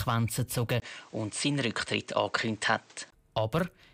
Konsequenzen gezogen und seinen Rücktritt angekündigt hat. Aber